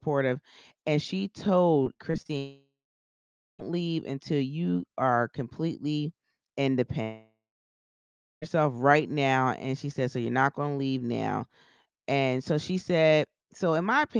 supportive and she told Christine, leave until you are completely independent. yourself right now. And she said, so you're not going to leave now. And so she said, So, in my